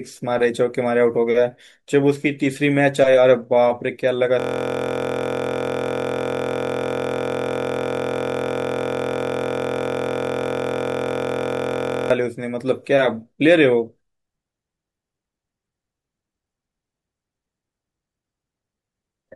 six मारे चौके मारे आउट हो गया जब उसकी तीसरी मैच आई अरे बाप रे क्या लगा डाले उसने मतलब क्या प्लेयर है वो